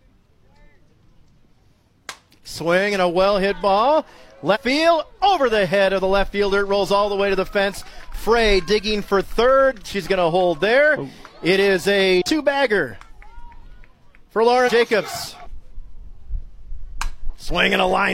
Swing and a well hit ball. Left field, over the head of the left fielder. It rolls all the way to the fence. Frey digging for third. She's going to hold there. Oh. It is a two bagger for Lauren Jacobs. Swinging a line